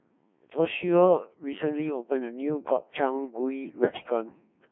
Toshio recently opened a new Gobchang Gui Restaurant